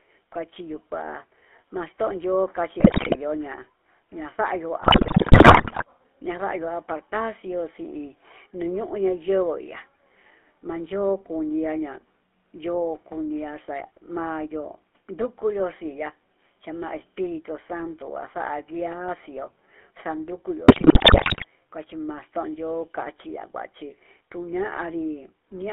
achiyuu kuá maxo'oyo maxondió kaxi'a xiyioña'a ña'a xayo'ó apartár na'a yandió apartar xioxí nii yuu nayenguó ihá maya'ó kunia ña'a yokuniaxa mayo ndukuyoxi ya'á, chama espiritu santó ha xanguiá xió xandukuu yo'ó ximayá kuaxhi maxondió kaxhiya'a kua chí tuu ña'a anrí anrí tuna